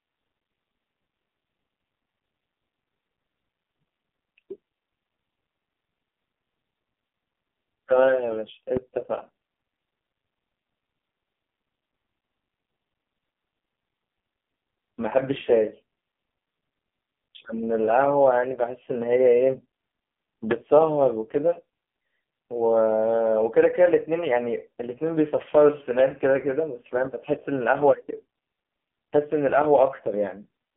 تمام يا باشا اتفقنا بحب الشاي عشان القهوة يعني بحس ان هي ايه بتسهر وكده و... وكده كده الاتنين يعني الاتنين بيصفروا السنان كده كده بس فاهم بتحس ان القهوة ايه تحس ان القهوة اكتر يعني